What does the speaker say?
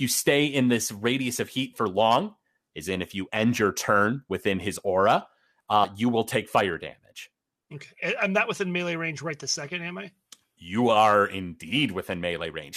you stay in this radius of heat for long, is in if you end your turn within his aura, uh, you will take fire damage. Okay. I'm not within melee range right the second, am I? You are indeed within melee range.